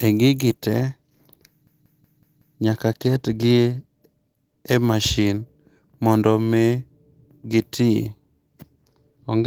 E gigi te, nyaka aketgi e masin mondo mi giti. Onge